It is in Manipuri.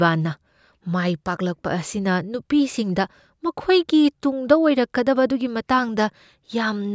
ꯇꯥꯂꯤꯕꯥꯟꯅ ꯃꯥꯏꯄꯥꯛꯂꯛꯄ ꯑꯁꯤꯅ ꯅꯨꯄꯤꯁꯤꯡꯗ ꯃꯈꯣꯏꯒꯤ ꯇꯨꯡꯗ ꯑꯣꯏꯔꯛꯀꯗꯕ ꯑꯗꯨꯒꯤ ꯃꯇꯥꯡꯗ ꯌꯥꯝꯅ